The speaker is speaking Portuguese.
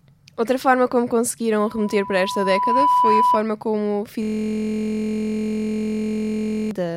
Outra forma como conseguiram remeter para esta década foi a forma como fizeram da,